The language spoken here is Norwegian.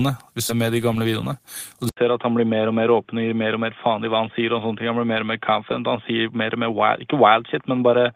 hvis med de gamle videoene, og du ser at han blir mer og mer åpen og gir mer og mer faen i hva han sier, og sånne ting, han blir mer og mer confident, han sier mer og mer wild, ikke wild shit, men bare